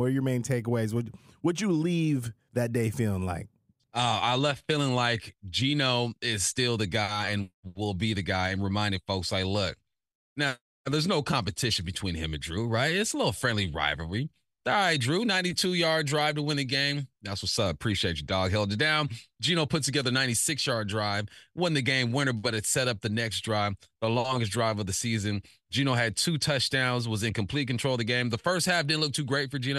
What are your main takeaways? What would you leave that day feeling like? Uh, I left feeling like Geno is still the guy and will be the guy, and reminding folks like, look, now there's no competition between him and Drew, right? It's a little friendly rivalry. All right, Drew, 92 yard drive to win the game. That's what's up. Appreciate you, dog. Held it down. Geno put together 96 yard drive, won the game winner, but it set up the next drive, the longest drive of the season. Geno had two touchdowns, was in complete control of the game. The first half didn't look too great for Gino,